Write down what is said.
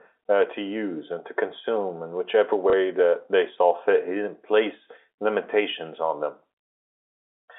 Uh, to use and to consume in whichever way that they saw fit. He didn't place limitations on them.